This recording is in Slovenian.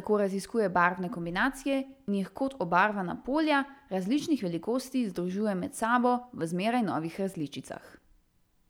tako raziskuje barvne kombinacije in jih kot obarvana polja različnih velikosti združuje med sabo v zmeraj novih različicah.